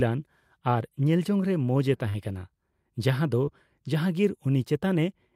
ᱟᱨ ᱧᱮᱞᱡᱚᱝ ᱨᱮ ᱢᱚᱡᱼᱮ ᱛᱟᱦᱮᱠᱟᱱᱟ, ᱡᱟᱦᱟ ᱫᱚ ᱡᱟᱦᱟᱝᱜᱤᱨ ᱩᱱᱤ ᱪᱮᱛᱟᱱᱮ